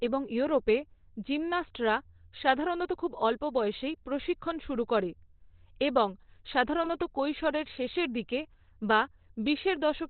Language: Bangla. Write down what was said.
এবং ইউরোপে জিমন্যাস্টরা সাধারণত খুব অল্প বয়সেই প্রশিক্ষণ শুরু করে এবং সাধারণত কৈশোরের শেষের দিকে বা বিশের দশকের